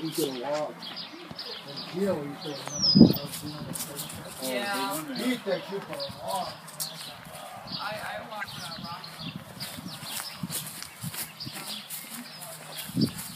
he's going walk. And Yeah. He takes you for a walk. I, I that walk.